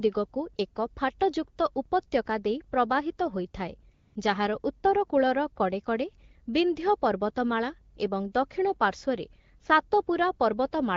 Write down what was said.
ଦିଗକୁ ଏକ ଫାଟଯୁକ୍ତ ଉପତ୍ୟକା ଦେଇ ପ୍ରବାହିତ ହୋଇଥାଏ । ଯାହାର ଉତ୍ତର କୂଳର କଡ଼େ କଡ଼େ ବିନ୍ଧ୍ୟ ପର୍ବତମାଳା ଏବଂ ଦକ୍ଷିଣ ପାର୍ଶ୍ୱରେ ସାତପୁରା ପର୍ବତମାଳା